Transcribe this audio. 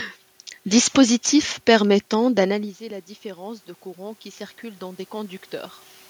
Dispositif permettant d'analyser la différence de courant qui circule dans des conducteurs.